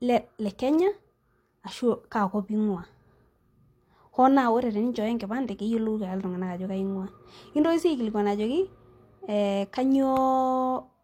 olekenya ashu kaa kop ing'ua hoo naa ore pee ichoyo enkipande naa keyiolou ake iltung'anak, ajo kajingua nikintokini sii aikilikuan ajo kanyioo